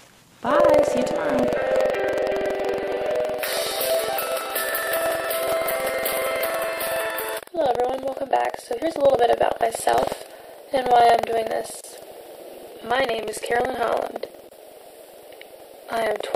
Bye, see you tomorrow. Hello everyone, welcome back. So here's a little bit about myself and why I'm doing this. My name is Carolyn Holland. I am